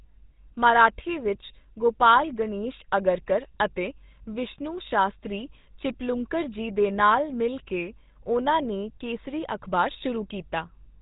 ਮਰਾਠੀ ਵਿੱਚ ਗੋਪਾਲ ਗਣੇਸ਼ ਅਗਰਕਰ ਅਤੇ ਵਿਸ਼ਨੁ ਸ਼ਾਸਤਰੀ ਚਿਪਲੁੰਕਰ ਜੀ ਦੇ ਨਾਲ ਮਿਲ ਕੇ ਉਨ੍ਹਾਂ ਨੇ ਕੇਸਰੀ ਅਖ਼ਬਾਰ ਸ਼ੁਰੂ ਕੀਤਾ।